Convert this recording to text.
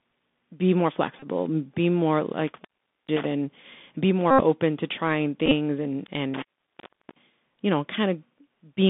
be more flexible be more like and be more open to trying things and and you know kind of being